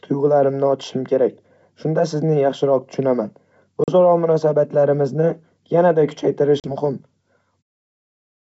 his-tuyg'ularimni ochishim kerak, shunda sizni yaxshiroq tushunaman. O'zaro munosabatlarimizni yanada kuchaytirish muhim. O'zaro samimiylik